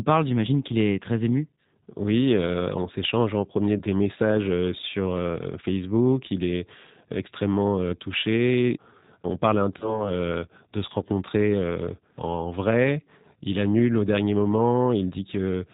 parle, j'imagine qu'il est très ému. Oui, euh, on s'échange en premier des messages euh, sur euh, Facebook. Il est extrêmement touché. On parle un de se rencontrer en vrai il annule au dernier moment, il dit que